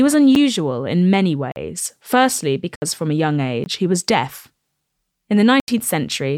was unusual in many ways, firstly, because from a young age he was deaf. In the 19th century,